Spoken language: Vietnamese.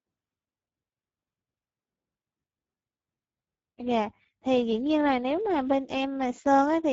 Dạ, thì dĩ nhiên là nếu mà bên em mà sơn ấy,